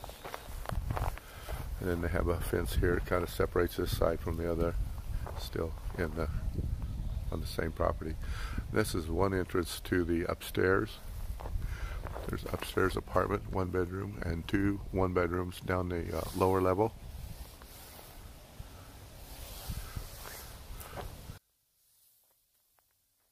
And then they have a fence here that kind of separates this side from the other, still in the on the same property. This is one entrance to the upstairs. There's upstairs apartment, one bedroom, and two one bedrooms down the uh, lower level.